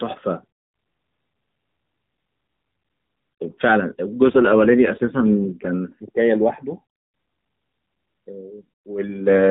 تحفه فعلا الجزء الاولاني اساسا كان حكايه لوحده آه،